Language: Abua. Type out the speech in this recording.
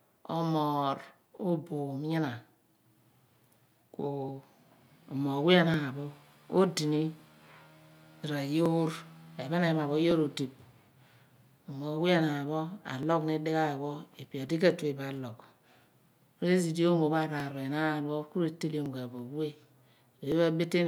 Omọọr oborm nyina ku omoogh we enaan pho adi ni ra yoi ephen ehma pho yoor odi bo, omoogh we enaan ra logh ni dighaagh ipe odi ka tue no alogh loor esi di oomo pho araar pho enaan pho ku reteleom ghan bo we. Oye pho abetenu